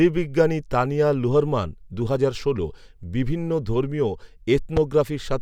নৃবিজ্ঞানী Tanya Luhrmann দু'হাজার ষোলো বিভিন্ন ধর্মীয় এথনোগ্রাফির সাথে